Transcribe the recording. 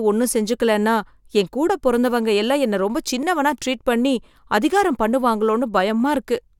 ஒண்ணும் செஞ்சுக்கலனா என் கூடப் பொறந்தவங்க எல்லாம் என்னை ரொம்ப சின்னவனா ட்ரீட் பண்ணி, அதிகாரம் பண்ணுவாங்களோன்னு பயமா இருக்கு.